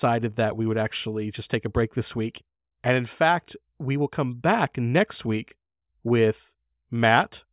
decided that we would actually just take a break this week. And in fact, we will come back next week with Matt,